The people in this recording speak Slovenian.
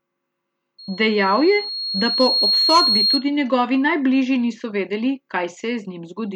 Dejal je, da po obsodbi tudi njegovi najbližji niso vedeli, kaj se je z njim zgodilo.